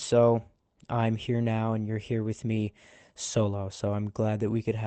So I'm here now, and you're here with me solo. So I'm glad that we could